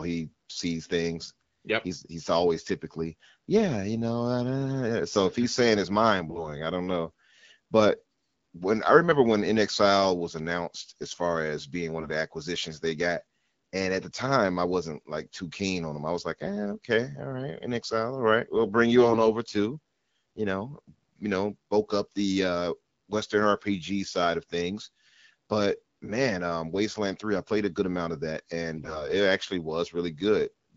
he sees things. Yep. He's he's always typically, yeah, you know. Uh, uh, uh, so if he's saying it's mind blowing, I don't know. But when I remember when inXile was announced as far as being one of the acquisitions they got, and at the time, I wasn't like too keen on him. I was like, eh, okay, all right, inXile, all right, we'll bring you on over to, you know, you know, bulk up the uh, Western RPG side of things. But man, um, Wasteland Three, I played a good amount of that, and uh, it actually was really good.